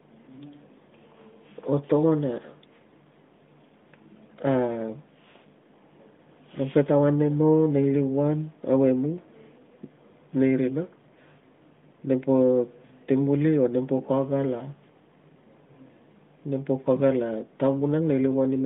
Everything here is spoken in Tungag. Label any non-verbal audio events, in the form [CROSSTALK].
Ko togon a [HESITATION] mang petau ane no, nei liuan au e mung, nei rina. Nempo teng muli o nempo pagal a, nempo pagal, a tavun ang nei liuan